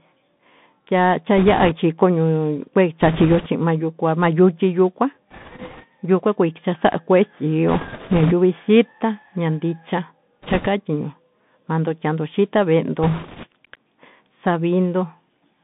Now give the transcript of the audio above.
tya chaya'a xikoñu tya chaya'a xikoñu kue kachiyo chi'i ma yukua ma yutyi yukua yukua kivi chasa'an kue'e chio ñayuvi xita ñandicha chakatyiñu mando tyando xita ye'ndo savindo